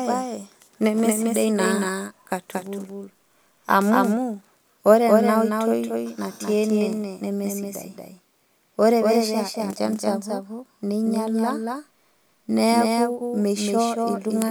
enabae, nemesidai naa katukul. Amu, ore ena oitoi natii ene, nemesidai. Ore pesha enchan sapuk, ninyala, neeku misho